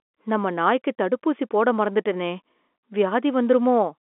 நம்ம நாய்க்கு தடுப்பூசி போட மறந்துட்டேனே. வியாதி வந்திருமோ?